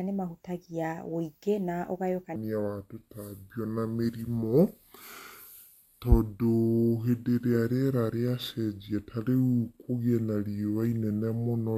nĩ mahutagia ũingĩ na ũgayũkania wa tũtambi ona mĩrimũ. Tondũ hĩndĩ ĩrĩa rĩera rĩacenjia na kwĩna riũwa rĩnene mũno-rĩ,